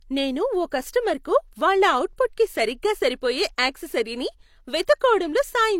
నేను ఓ కస్టమర్కు వాళ్ళ అవుట్ఫిట్కి సరిగ్గా సరిపోయే యాక్సెసరీని వెతుక్కోవడంలో సాయం